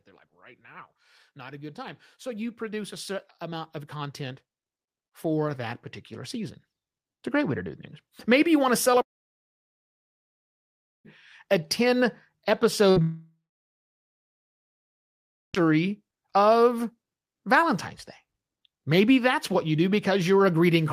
there, like right now. Not a good time. So you produce a certain amount of content for that particular season. It's a great way to do things. Maybe you want to celebrate a 10 episode history of Valentine's Day. Maybe that's what you do because you're a greeting